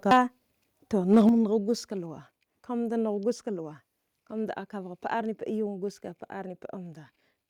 əaka to naghma ngha kuska luwa kamda naghguska luwa kamda akavgha pəarni pəa yauwan guske pəarni pəanmda